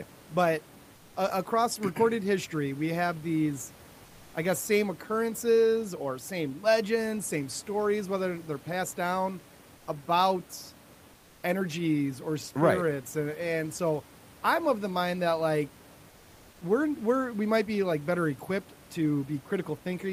me. But uh, across recorded history, we have these, I guess, same occurrences or same legends, same stories, whether they're passed down about energies or spirits, right. and, and so I'm of the mind that like we're we're we might be like better equipped to be critical thinking